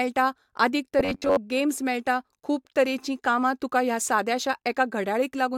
मेळटा, आदीक तरेच्यो गॅम्स मेळटा, खूब तरेचीं कामां तुका ह्या साद्याशा एका घड्याळीक लागून